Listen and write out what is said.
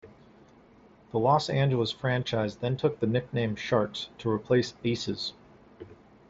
The Los Angeles franchise then took the nickname Sharks to replace Aces.